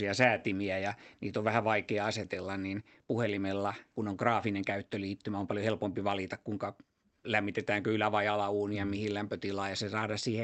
säätimiä ja niitä on vähän vaikea asetella, niin puhelimella, kun on graafinen käyttöliittymä, on paljon helpompi valita, kuinka lämmitetäänkö ylä- vai alauunia, mihin lämpötilaa ja se saada siihen